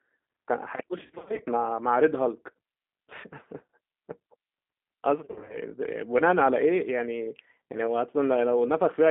كان هيخش فايت مع مع ريد هالك اصلا يعني ده- بناء على ايه يعني يعني هو اصلا لو نفخ فيها